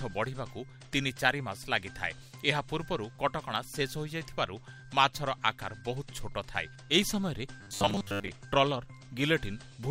ବଢ଼ିବାକୁ ତିନି ଚାରି ମାସ ଲାଗିଥାଏ ଏହା ପୂର୍ବରୁ କଟକଣା ଶେଷ ହୋଇଯାଇଥିବାରୁ ମାଛର ଆକାର ବହୁତ ଛୋଟ ଥାଏ ଏହି ସମୟରେ ସମୁଦ୍ରରେ ଟ୍ରଲର ଗିଲେଟିନ୍